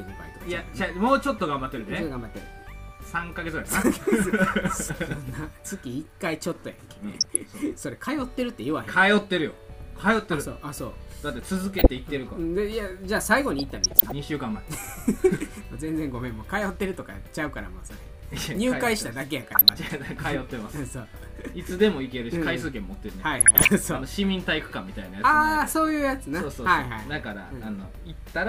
5回とかいやゃもうちょっと頑張ってるそれね頑張ってる3ヶ月ぐらいかな、そんな月1回ちょっとやんうんけそれ通ってるって言わへん通ってるよ通ってあるそうあそだって続けて行ってるかうら、んでいやじゃあ最後に行ったのいつ2週間前 全然ごめんもう通ってるとかやっちゃうからもうそれ入会しただけやからまだ 通ってますそう いつでも行けるし、回数券持ってるね、はいはいそあの市民体育館みたいなやつああそういうやつなそうそうそう、はいはいだから、うんあの行った